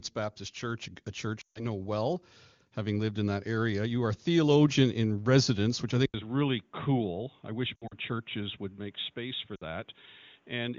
Baptist Church, a church know well having lived in that area. You are theologian in residence, which I think is really cool. I wish more churches would make space for that. And